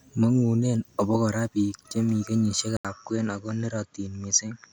Mong'unen obokora biik chemi kenyisiekab kwen ako nerotin missing.